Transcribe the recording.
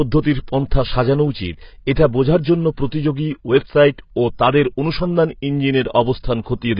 পদ্ধতির পন্থা সাজানো উচিত, এটা বোঝার জন্য প্রতিযোগী ওয়েবসাইট ও তাদের অনুসন্ধান ইঞ্জিনের অবস্থান খতিয়ে